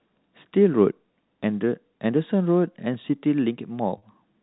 Still Road Anderson Road and CityLink Mall